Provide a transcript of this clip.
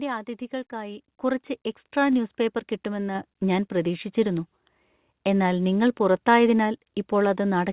അതിഥികൾക്കായി കുറച്ച് extra newspaper കിട്ടുമെന്ന് ഞാൻ പ്രതീക്ഷിച്ചിരുന്നു, എന്നാൽ നിങ്ങൾ പുറത്തായതിനാൽ ഇപ്പോൾ അത്